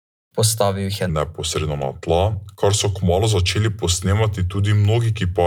Postavil jih je neposredno na tla, kar so kmalu začeli posnemati tudi mnogi